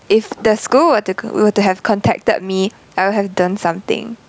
if the school were to co~ were to have contacted me I would have done something